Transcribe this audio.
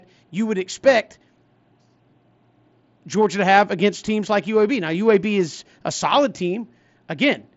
you would expect Georgia to have against teams like UAB. Now, UAB is a solid team. Again,